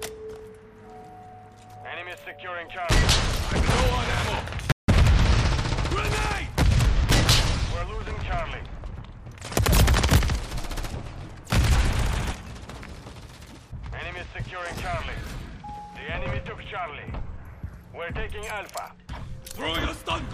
Enemy securing charge. I'm low on ammo. Grenade! We're losing Charlie. Enemy securing Charlie. The enemy took Charlie. We're taking Alpha. Throw your stun